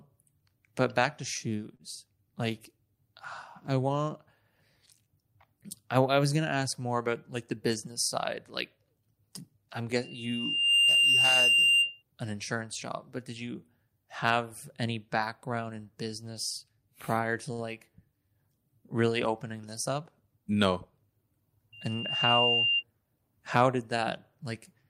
but back to shoes like i want I, I was gonna ask more about like the business side like i'm guess you you had an insurance job, but did you have any background in business prior to like really opening this up? No. And how how did that like